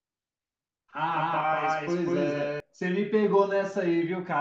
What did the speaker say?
Ah, Rapaz, pois é. Você me pegou nessa aí, viu, cara?